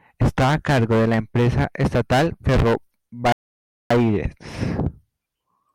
Está a cargo de la empresa estatal Ferrobaires.